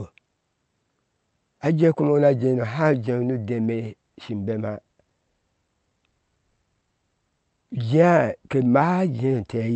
a jea kome eŋo shunu jei no hau jeŋo nu domi shin be ma ujea ka máá ajee enteyir